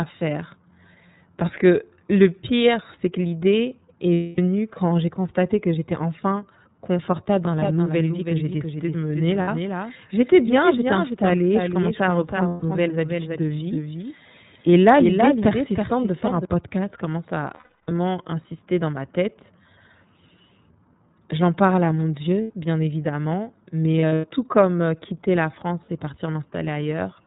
faire Parce que le pire, c'est que l'idée est venue quand j'ai constaté que j'étais enfin confortable dans la nouvelle vie que j'ai décidé de mener là. J'étais bien, j'étais installée, je commençais à reprendre nouvelles habitudes de vie. Et là, l'idée persistante de faire un podcast commence à vraiment insister dans ma tête. J'en parle à mon Dieu, bien évidemment, mais euh, tout comme euh, quitter la France et partir m'installer ailleurs,